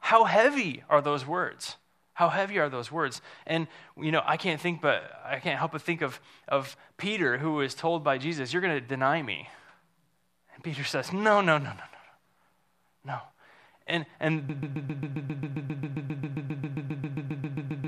How heavy are those words? How heavy are those words? And you know, I can't think but I can't help but think of, of Peter who was told by Jesus, You're gonna deny me. And Peter says, No, no, no, no, no, no. No. And and